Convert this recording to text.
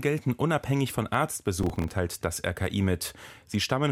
gelten unabhängig von Arztbesuchen, teilt das RKI mit. Sie stammen